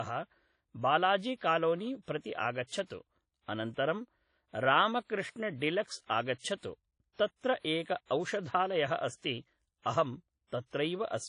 बालाजिकालोनि प्रति आगच्छतु, अनन्तरं रामकृष्णडिलक्स् आगच्छतु, तत्र एक औषधालयः अस्ति, अहं तत्रैव अस्मि